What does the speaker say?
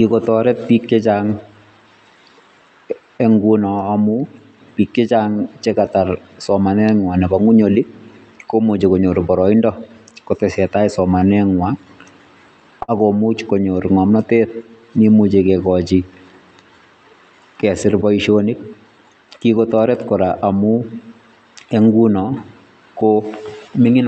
kikotoreet biik chechang eng ngunon ngamun biik chechang chekatar somanenywan nebo ngweny Oli komuche konyor boroindo kotesentai somanenywan akomuch konyor ngomnotet neimuche kokoichi gee kesir boishonik. Eng ngunon KO mingin